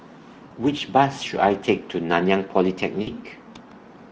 Which Bus should I Take to Nanyang Polytechnic